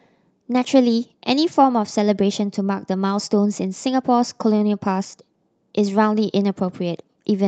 naturally any form of celebration to mark the milestones in Singapore's colonial past is roundly inappropriate even